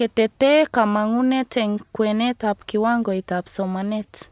Ketetee kamangunet eng kwenetab kiwangoitab somanet